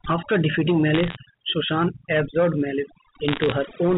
After defeating Malice, Susan absorbed Malice into her own